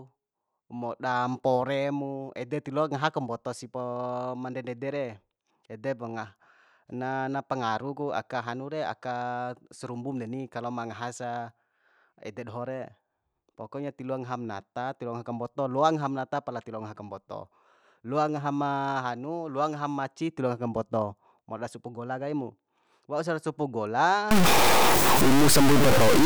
moda mpore mu ede ti loak ngaha kamboto si po ma ndende de re edep ngah na pangaru ku aka hanu re aka sarumbum deni kalo ma ngaha sa ede doho re pokonya ti loa ngaham nata tiloa kamboto loa ngaham nata pala ti loa ngaha kamboto loa ngaha ma hanu loa ngaha maci ti loangaha kamboto moda supuu gola kaimu waursa supu gola umu sa mbuipa to'i